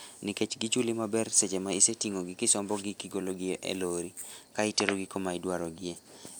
nikech gichuli maber sechema iseting'ogi kisombogi kigologi e lorry, ka iterogi kama idwarogie,